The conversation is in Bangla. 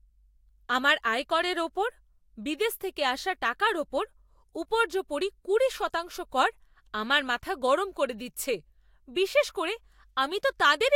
আমার আয়করের ওপর বিদেশ থেকে আসা টাকার ওপর উপর্যুপরি কুড়ি শতাংশ কর আমার মাথা গরম করে দিচ্ছে, বিশেষ করে আমি তো তাদেরই